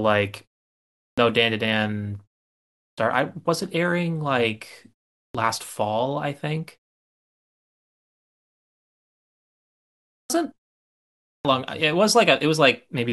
like, though Dan to Dan start, I was it airing like last fall, I think. wasn't long. uh, It was like a, it was like maybe